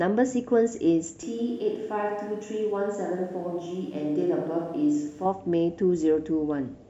number sequence is T eight five two three one seven four G and date of birth is fourth May two zero two one